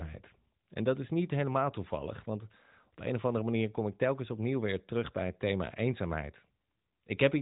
En dat is niet helemaal toevallig, want op een of andere manier kom ik telkens opnieuw weer terug bij het thema eenzaamheid. Ik heb iets